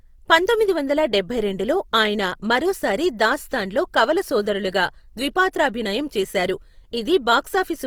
పంతొమ్మిది వందల డభైరెండులో, ఆయన మరోసారి దాస్తాన్ లో కవల సోదరులుగా ద్విపాత్రాభినయం చేశారు, ఇది బాక్సాఫీసు